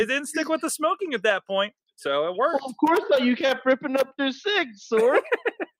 didn't stick with the smoking at that point, so it worked. Well, of course not. You kept ripping up their cigs, sir.